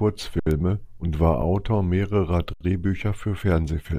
Kurzfilme und war Autor mehrerer Drehbücher für Fernsehfilme.